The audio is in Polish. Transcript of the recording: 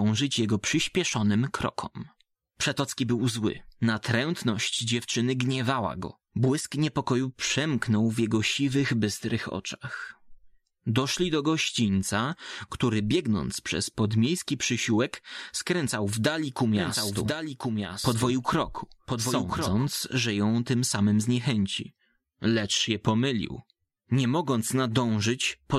nadążyć jego przyspieszonym krokom. Przetocki był zły. Natrętność dziewczyny gniewała go. Błysk niepokoju przemknął w jego siwych, bystrych oczach. Doszli do gościńca, który biegnąc przez podmiejski przysiłek skręcał w dali ku miastu. Podwoił kroku, sądząc, że ją tym samym zniechęci. Lecz je pomylił nie mogąc nadążyć,